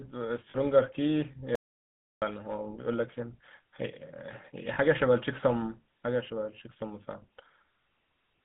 سترونجر كي هي فعلا هو بيقول لك هنا هي- هي حاجه شبه التشيك سم حاجه شبه التشيك سم فعلا